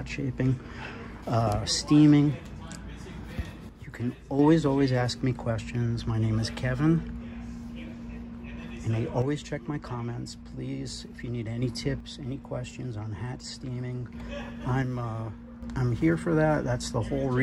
shaping, uh, steaming, can always, always ask me questions. My name is Kevin. And I always check my comments. Please, if you need any tips, any questions on hat steaming, I'm uh, I'm here for that. That's the whole